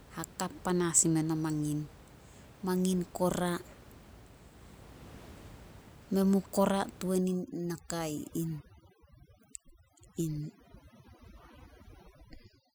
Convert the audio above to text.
Hakap panas i men o mangin- mangin kora. Men mu kora tuan in naka ih in- in